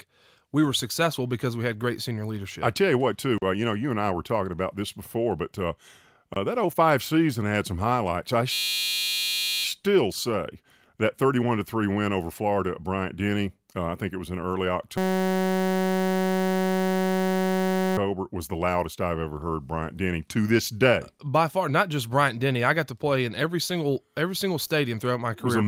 we were successful because we had great senior leadership. I tell you what, too, uh, you know, you and I were talking about this before, but uh, uh, that 05 season had some highlights. I still say that 31 to 3 win over Florida at Bryant Denny. Uh, I think it was in early October. was the loudest I've ever heard Bryant Denny to this day. Uh, by far, not just Bryant Denny. I got to play in every single every single stadium throughout my career